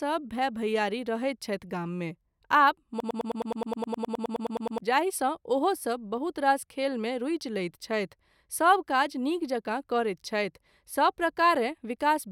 सब भाय भैआरी रहैत छथि गाममे, आब जाहिसँ ओहोसब बहुत रास खेलमे रूचि लैत छथि, सब काज नीक जकाँ करैत छथि, सब प्रकारेँ विकास